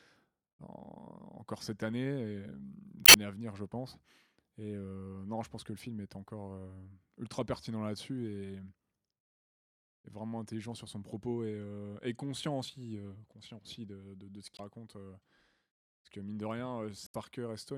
encore cette année et euh, années à venir, je pense. Et euh, non, je pense que le film est encore euh, ultra pertinent là-dessus et, vraiment intelligent sur son propos et, conscient aussi, conscient aussi de, de, ce qu'il raconte. parce que mine de rien, ces Parker et Stone,